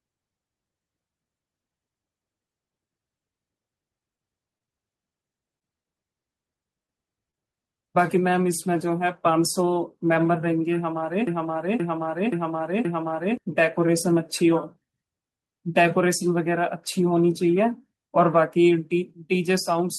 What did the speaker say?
बाकी मैम इसमें जो है 500 मेंबर रहेंगे हमारे डेकोरेशन अच्छी हो डेकोरेशन वगैरह अच्छी होनी चाहिए और बाकी डी डीजे साउंड